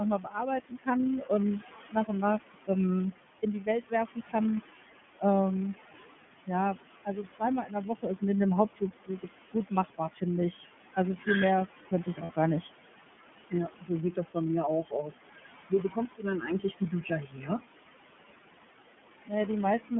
nochmal bearbeiten kann und nach und nach dann in die Welt werfen kann. Ähm, ja, also zweimal in der Woche ist neben dem Hauptschub gut, gut machbar, finde ich. Also viel mehr könnte ich gar nicht. Ja, so sieht das bei mir auch aus. Wo bekommst du denn eigentlich die Bücher her? Naja, die meisten